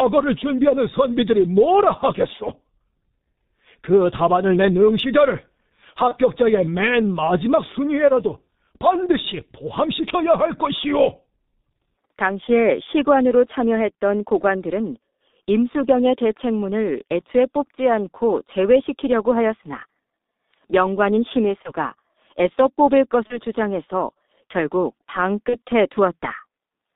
과거를 준비하는 선비들이 뭐라 하겠소? 그 답안을 낸 응시자를 합격자의 맨 마지막 순위에라도 반드시 포함시켜야 할 것이오. 당시에 시관으로 참여했던 고관들은 임수경의 대책문을 애초에 뽑지 않고 제외시키려고 하였으나 명관인 심혜수가 애써 뽑을 것을 주장해서 결국 방 끝에 두었다.